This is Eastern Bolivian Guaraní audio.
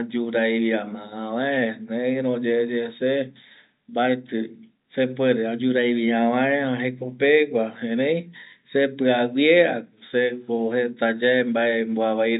ayu raiviama avae, neiro yeye se mbaeti sepuere ayu raivi avae va jekopegua erei, sepiaguie a ko se ko jeta yae maemboavai